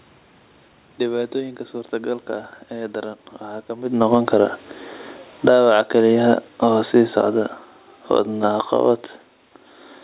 Dhibaatooyinka suurtagalka ah ee daran waxaa ka mid noqon kara dhaawaca kelyaha oo sii socda, wadna qabad,